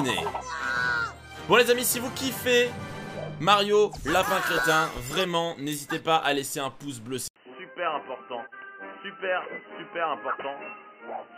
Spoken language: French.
Bon les amis, si vous kiffez Mario, lapin crétin, vraiment, n'hésitez pas à laisser un pouce bleu, c'est super important. Super, super important. Si